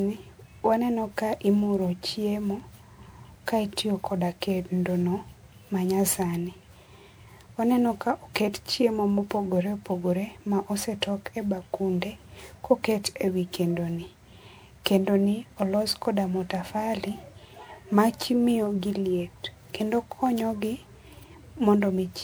waneno ka imuro chiemo ka itiyo koda kendono manyasani. Waneno ka oket chiemo mopogore opogore mosetok e bakunde ka oket e kendoni. Kendoni olos kod matofali mamiyo gi liet kendo konyogi mondo omi